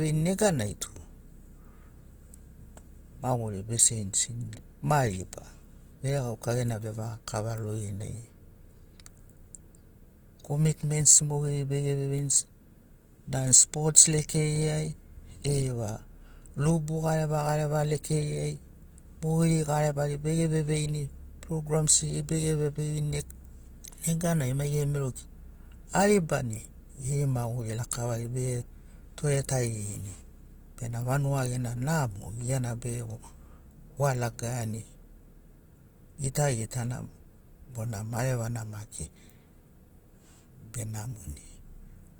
veveini neganai tu maguri besenisini ma riba veregauka gena vevaga kava lorinai komitments mogeri bege veveini dan spots lekeriai eva gareva gareva lekeriai mogeri garevari bege veveini programsiri bege veveini neganai mai geri mero ki aribani geri maguri lakavari bege tore taririni bena vanuga gena namo giana bewa lagaiani gitagitana bona marevana maki benamoni